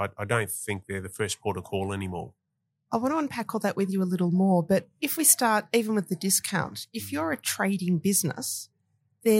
I, I don't think they're the first port of call anymore. I want to unpack all that with you a little more. But if we start even with the discount, if mm. you're a trading business,